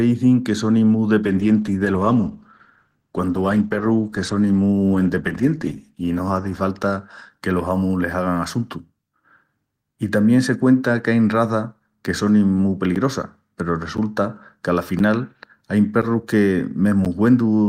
t'izin que sonin mu dependientis delos amus, quandu ain perrus que sonin mu endependientis i no hazi falta que los amus les hagan assuntu. I tamién se cuenta qu'ain razas que sonin mu peligrosas peru resulta qu'afinal ain perrus que, mesmu huendu